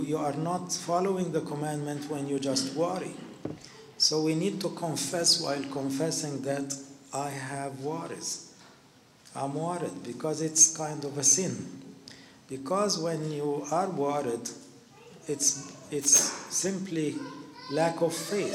you are not following the commandment when you just worry. So we need to confess while confessing that I have worries. I'm worried because it's kind of a sin. Because when you are worried, it's, it's simply lack of